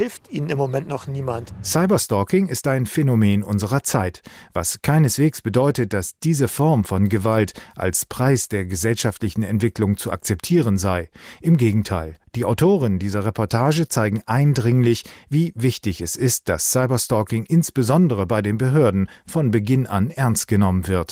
hilft ihnen im Moment noch niemand. Cyberstalking ist ein Phänomen unserer Zeit, was keineswegs bedeutet, dass diese Form von Gewalt als Preis der gesellschaftlichen Entwicklung zu akzeptieren sei. Im Gegenteil, die Autoren dieser Reportage zeigen eindringlich, wie wichtig es ist, dass Cyberstalking insbesondere bei den Behörden von Beginn an ernst genommen wird.